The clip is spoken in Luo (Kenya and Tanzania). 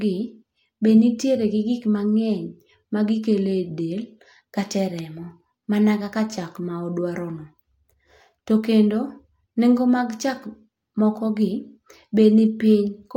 gi be nitiere gi gik mang'eny ma gikele del kata e remo mana kaka chak ma odwaro no. To kendo nengo mag chak moko gi be ni piny